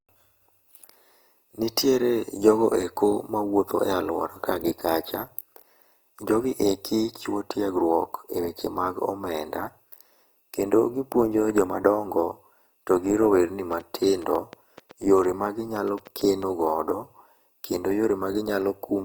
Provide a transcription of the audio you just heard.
Nitiere jogo eko mawuotho e aluora ka gi kacha. Jogi eki chiwo tiegruok e weche mag omenda kendo gipuonjo joma dongo to gi rower ni matindo yore a ginyalo keno godo kendo yore a ginyalo kungo